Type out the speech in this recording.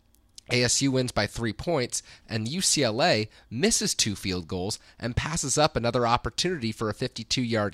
ASU wins by three points, and UCLA misses two field goals and passes up another opportunity for a 52 yard